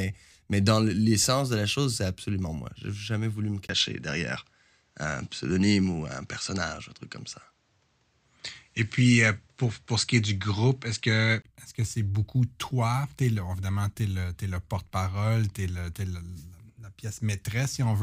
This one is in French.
mais dans l'essence de la chose, c'est absolument moi. Je n'ai jamais voulu me cacher derrière un pseudonyme ou un personnage, un truc comme ça. Et puis, euh, pour, pour, ce qui est du groupe, est-ce que est-ce que c'est beaucoup toi? es évidemment, tu es le, le porte-parole, tu es, le, t'es la pièce maîtresse, si on veut,